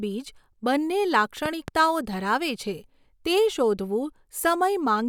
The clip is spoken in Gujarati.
બીજ બંને લાક્ષણિકતાઓ ધરાવે છે તે શોધવું સમય માંગી